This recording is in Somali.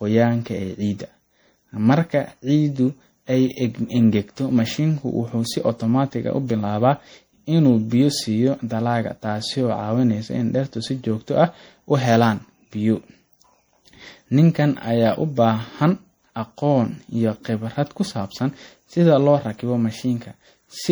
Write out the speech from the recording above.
qoyaan ee ciidda. Marka ciiddu ay engegto, mashiinku wuxuu si otomaatig ah u bilaabaa inuu biyo siiyo dalagga, taasoo ka caawisa in dhirta si joogto ah u helaan biyo. Ninkan ayaa u baahan aqoon iyo khibrad ku saabsan sida loo rakibo mashiinkan,